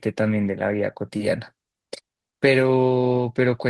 también de la vida cotidiana. Pero, pero